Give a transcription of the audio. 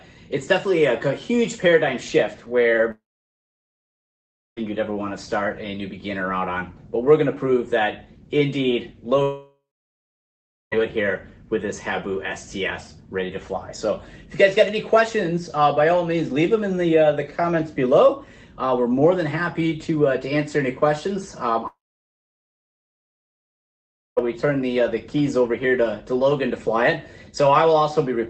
it's definitely a, a, huge paradigm shift where you'd ever want to start a new beginner out on. But we're going to prove that Indeed, Logan do it here with this Habu STS ready to fly. So if you guys got any questions, uh, by all means, leave them in the, uh, the comments below. Uh, we're more than happy to, uh, to answer any questions. Um, we turn the, uh, the keys over here to, to Logan to fly it. So I will also be